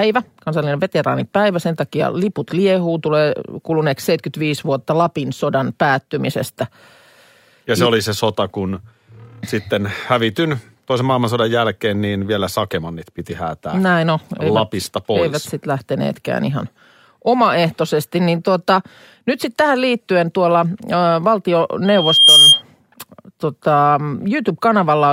kansallinen veteraanipäivä. Sen takia liput liehuu, tulee kuluneeksi 75 vuotta Lapin sodan päättymisestä. Ja se oli se sota, kun sitten hävityn toisen maailmansodan jälkeen, niin vielä sakemannit piti häätää Näin no, eivät, Lapista pois. Eivät sitten lähteneetkään ihan omaehtoisesti. Niin tuota, nyt sitten tähän liittyen tuolla ö, valtioneuvoston – tota, YouTube-kanavalla